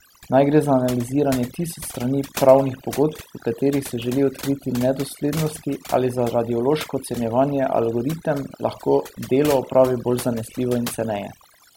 Naj gre za analiziranje tisoč strani pravnih pogodb, v katerih se želi odkriti nedoslednosti, ali za radiološko ocenjevanje, algoritem lahko delo opravi bolj zanesljivo in ceneje.